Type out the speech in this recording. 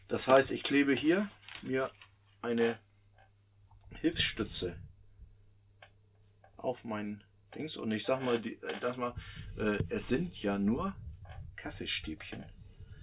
Das heißt, ich klebe hier mir eine Hilfsstütze auf mein Dings. Und ich sag mal, die, äh, sag mal äh, es sind ja nur Kaffeestäbchen.